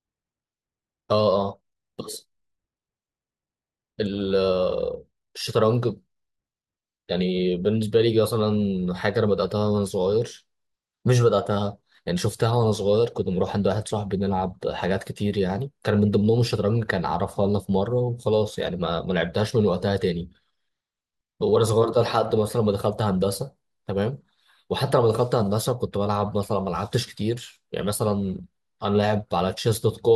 اه اه بس ال- آه، الشطرنج يعني بالنسبه لي مثلا حاجه انا بداتها وانا صغير مش بدأتها يعني شفتها وأنا صغير كنت بروح عند واحد صاحبي نلعب حاجات كتير يعني كان من ضمنهم الشطرنج كان عرفها لنا في مرة وخلاص يعني ما ما لعبتهاش من وقتها تاني وأنا صغير ده لحد مثلا ما دخلت هندسة تمام وحتى لما دخلت هندسة كنت بلعب مثلا ما لعبتش كتير يعني مثلا أنا لاعب على تشيس دوت